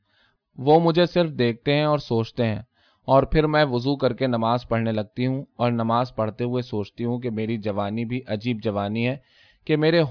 وہ مجھے صرف دیکھتے ہیں اور سوچتے ہیں اور پھر میں وضو کر کے نماز پڑھنے لگتی ہوں اور نماز پڑھتے ہوئے سوچتی ہوں کہ میری جوانی بھی عجیب جوانی ہے کہ میرے